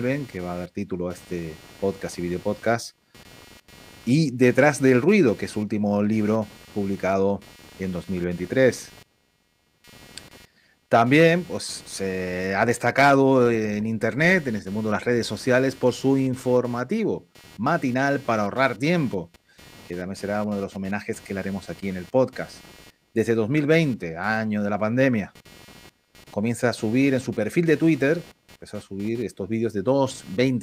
vuelven, que va a dar título a este podcast y videopodcast, y Detrás del Ruido, que es su último libro publicado en 2023. También pues, se ha destacado en Internet, en este mundo de las redes sociales, por su informativo matinal para ahorrar tiempo, que también será uno de los homenajes que le haremos aquí en el podcast. Desde 2020, año de la pandemia, comienza a subir en su perfil de Twitter, empezó a subir estos vídeos de 2, 20